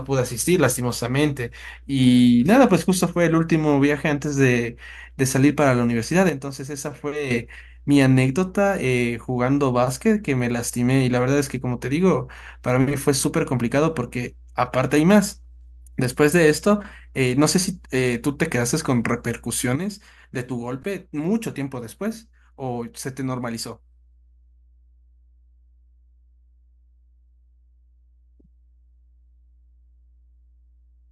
pude asistir, lastimosamente. Y nada, pues justo fue el último viaje antes de, de salir para la universidad, entonces esa fue... Mi anécdota eh, jugando básquet que me lastimé y la verdad es que como te digo, para mí fue súper complicado porque aparte hay más. Después de esto, eh, no sé si eh, tú te quedaste con repercusiones de tu golpe mucho tiempo después o se te normalizó.